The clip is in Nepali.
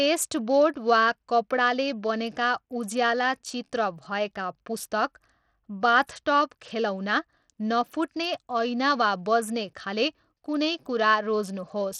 पेस्टबोर्ड वा कपडाले बनेका उज्याला चित्र भएका पुस्तक, बाथटब खेलौना, नफुट्ने ऐना वा बज्नेखाले कुनै कुरा रोज्नुहोस्।